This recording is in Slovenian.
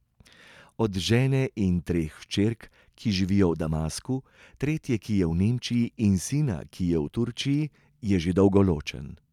Od žene in treh hčerk, ki živijo v Damasku, tretje, ki je v Nemčiji, in sina, ki je v Turčiji, je že dolgo ločen.